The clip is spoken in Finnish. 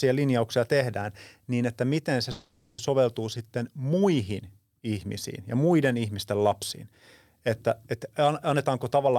linjauksia tehdään, niin että miten se soveltuu sitten muihin ihmisiin ja muiden ihmisten lapsiin. Että, että annetaanko tavallaan